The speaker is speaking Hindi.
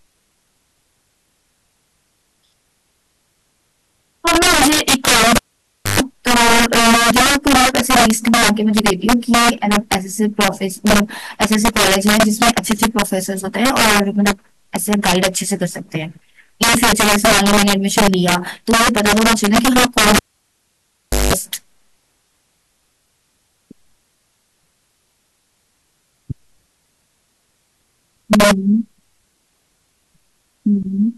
तो ना मुझे एक काम तो अ, मुझे ना कोई मतलब ऐसे लिस्ट बना के मुझे दे दियो कि मतलब ऐसे ऐसे प्रोफेस मतलब ऐसे ऐसे कॉलेज हैं जिसमें अच्छे अच्छे प्रोफेसर होते हैं और मतलब ऐसे गाइड अच्छे से कर सकते हैं इन फ्यूचर जैसे मान ले मैंने एडमिशन लिया तो मुझे पता तो होना चाहिए ना कि हाँ कौन बेस्ट हम्म हम्म।